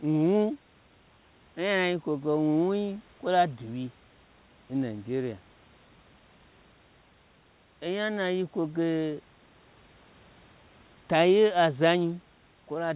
wnu wnu nya na yi kwo ge wnu wnui kwola du wyi n nijeriya. Onya na yi kwoge ta ye azamyin kwola